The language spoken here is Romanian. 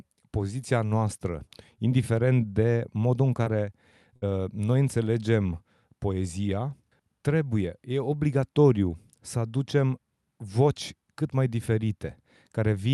poziția noastră, indiferent de modul în care uh, noi înțelegem poezia, trebuie, e obligatoriu să aducem voci cât mai diferite, care vin